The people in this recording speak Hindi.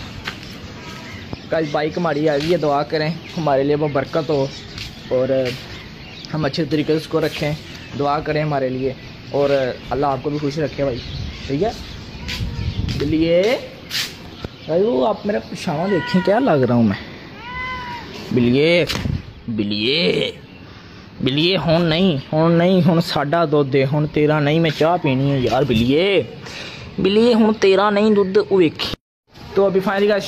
कल बाइक हमारी आ गई है दुआ करें हमारे लिए वो बरकत हो और हम अच्छे तरीके से उसको रखें दुआ करें हमारे लिए और अल्लाह आपको भी खुश रखे भाई ठीक है बिल्लिए भाई वो आप मेरा पशामा देखें क्या लग रहा हूँ मैं बिलिए बिलिए बिलिए हूँ नहीं हूँ नहीं हूँ साढ़ा दुद्ध है हूँ तेरा नहीं मैं चाह पीनी है यार बिलिए बिलिए हूँ तेरा नहीं दुद्ध वेखी तो अभी फाइनली का